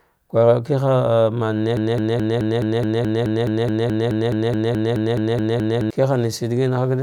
kwara kiha ali mane kihana tsa ɗagima kaɗa